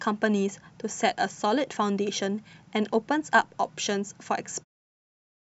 companies to set a solid foundation and opens up options for expansion